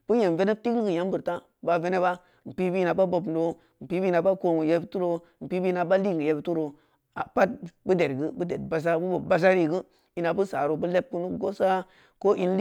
beu nyem veneb tugeud geu yamboru ta, ba’a veneba, in pii bu ina ba bobm ndo, in pii bu ina ba koon geu yeb turo in pii bu ina ba liin geu yeb furo a’a pad bu dereu geu bu ded ba’sa bu bob basarei geu ina bu sa’ ro’o bu leb kunu gosa ko in